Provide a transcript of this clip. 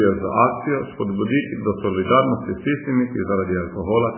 z akcijo spodbuditi do solidarnosti s tistimi, ki zaradi alkohola